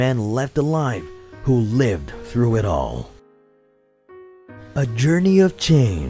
men left alive who lived through it all. A journey of change